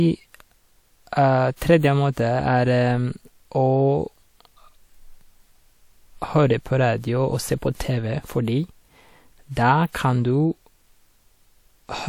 Tredje måte er å høre på radio og se på TV, fordi da kan du